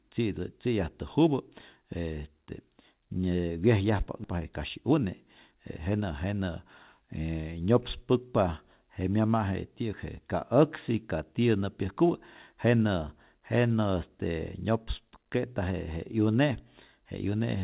tzi'tä tzi'yajtäjupä e este ne wyejyajpa wyejyajpa je kasyi'une, jenä jenä' e nyopspäkpa je myama' je ti'yäk ka äksi ka tiyä nä pyäjkupä, jenä jenä este nyopspäk'keta je je 'yune' je y'une'